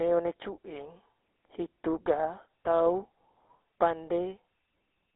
one cuing hiru ga tau pande